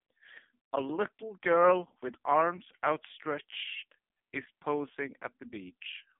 A little girl with arms outstretched is posing at the beach.